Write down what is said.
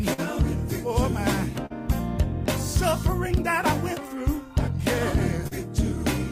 Oh my suffering that I went through. I yeah. Victory.